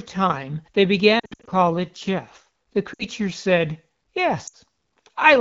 time they began to call it Gef. The creature said, Yes, I